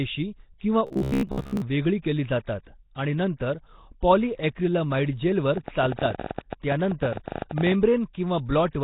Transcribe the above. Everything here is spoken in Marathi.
पेशी किंवा ऊतींपासून वेगळी केली जातात आणि नंतर पॉलीॲक्रिलामाइड जेलवर चालतात त्यानंतर मेंब्रेन किंवा ब्लॉटवर